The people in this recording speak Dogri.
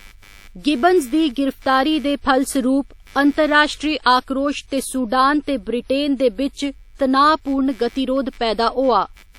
गिबन्स दी गिरफ्तारी दे फलसरूप अंतर्राश्ट्रीय आक्रोश ते सूडान ते ब्रिटेन दे बिच्च तनाऽ पूर्ण गतिरोध पैदा होआ।